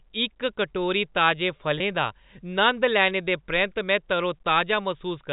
इक कटोरा ताजे फलें दा नंद लैने परैंत्त में तरोताजा मसूस